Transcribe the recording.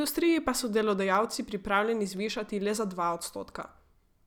industriji pa so delodajalci pripravljeni zvišati le za dva odstotka.